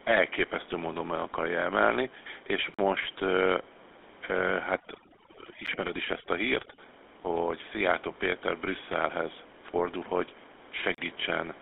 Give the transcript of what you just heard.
elképesztő módon meg akarja emelni, és most hát ismered is ezt a hírt, hogy Szijjártó Péter Brüsszelhez fordul, hogy segítsen